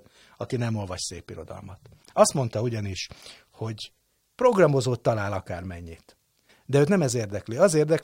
aki nem olvas szép irodalmat. Azt mondta ugyanis, hogy programozót talál akármennyit de őt nem ez érdekli. Az érdekli,